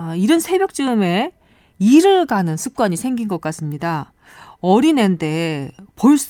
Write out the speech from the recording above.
아, 이른 새벽쯤에 일을 가는 습관이 생긴 것 같습니다. 어린애인데 벌써